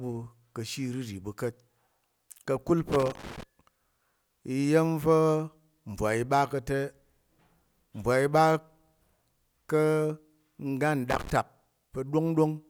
ɓu ka̱she iriri ɓu ka̱t. Ka̱kul pa̱ iya̱m va̱ mbwai i ɓa ko te, mbwai i ɓa ka̱ oga nɗaktak pa̱ ɗongɗong.